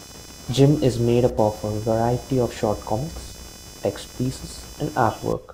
"Jim" is made up of a variety of short comics, text pieces, and artwork.